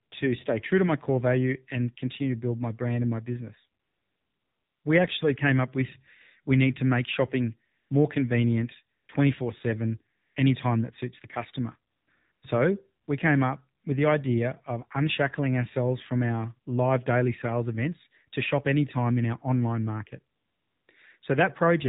to stay true to my core value and continue to build my brand and my business? We actually came up with we need to make shopping more convenient 24 7, anytime that suits the customer. So we came up with the idea of unshackling ourselves from our live daily sales events to shop anytime in our online market. So that project,